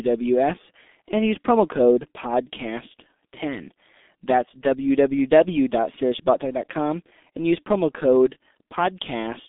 WWS and use promo code podcast10. That's www.seriousaboutTech.com and use promo code podcast10.